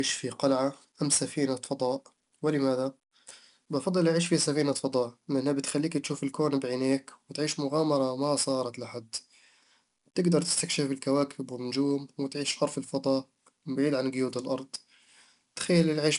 في قلعة أم سفينة فضاء؟ ولماذا؟ بفضّل اعيش في سفينة فضاء، لأنها بتخليك تشوف الكون بعينيك وتعيش مغامرة ما صارت لحد تقدر تستكشف الكواكب والنجوم وتعيش حر في الفضاء بعيد عن قيود الأرض تخيل العيش